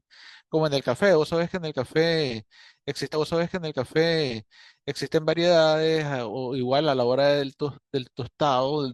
como en el café. Vos sabés que en el café existen variedades, a- o igual a la hora del, tos- del tostado, del,